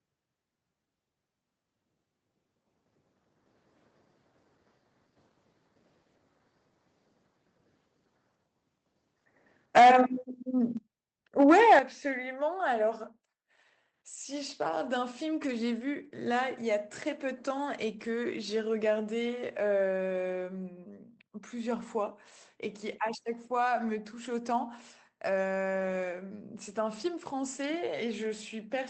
Euh, ouais, absolument. Alors, Si je parle d'un film que j'ai vu là il y a très peu de temps et que j'ai regardé euh, plusieurs fois et qui à chaque fois me touche autant, euh, c'est un film français et je suis